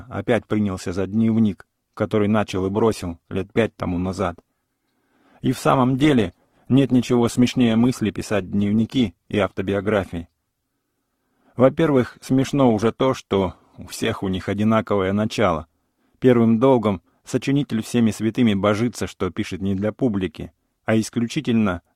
опять принялся за дневник, который начал и бросил лет пять тому назад? И в самом деле нет ничего смешнее мысли писать дневники и автобиографии. Во-первых, смешно уже то, что у всех у них одинаковое начало. Первым долгом сочинитель всеми святыми божится, что пишет не для публики, а исключительно